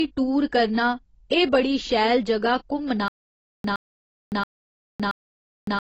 tour करना, एह् बड़ी शैल जगहा घुम्मना